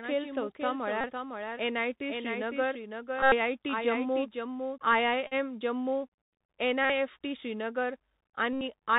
मुखेल संस्था म्हळ्यार NIT Srinagar, IIT Jammu, IIM Jammu, NIFT Srinagar, आनी